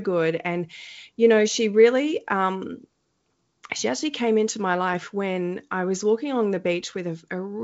good. And, you know, she really, um, she actually came into my life when I was walking along the beach with a, a